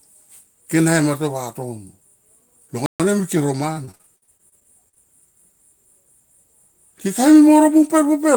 ke na mato vatono long vanem ke ro mana. Ke kamuimo ro bung per bung